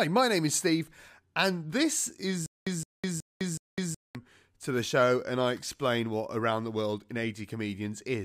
my name is Steve, and this is to the show and I explain what Around the World in 80 Comedians is.